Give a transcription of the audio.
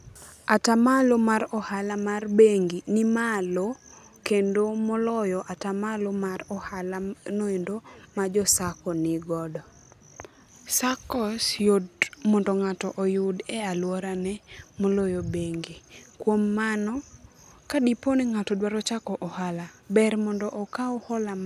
Atamalo mar ohala mar bengi ni malo kendo moloyo atamalo mar ohalano endo ma jo sacco nigodo. Saccos yot mondo ng'ato oyud e alworane moloyo bengi. Kuom mano, kadipo ni ng'ato dwaro chako ohala, ber mondo okaw hola